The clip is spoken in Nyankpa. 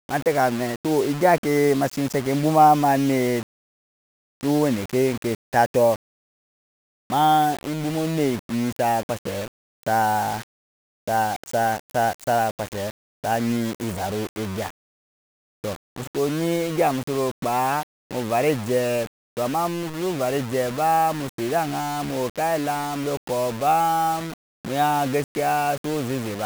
ma tɛkamu nɛ sɔɔ egyanjkɛ masiki bwuma manɛt ku wɛnɛi kɛ tatɔɔ ma bwumu onɛt sa kpashɛ sa sa sara kpashɛ enyi evaru egya tɔɔ musuku enyi egya musuru kpa mu varu ejɛp tɔɔ ama mususu varu ejɛp ba mu sɛt da agan muwɛ kaelam muzɛ kɔɔ bam gaskiya su zɛi zɛi ba